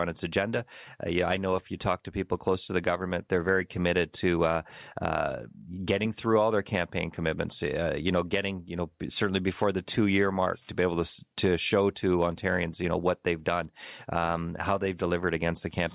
on its agenda. Uh, yeah, I know if you talk to people close to the government, they're very committed to uh, uh, getting through all their campaign commitments. you know, getting you know certainly before the two year mark to be able to to show to Ontarians you know what they've done, um, how they've delivered against the campaign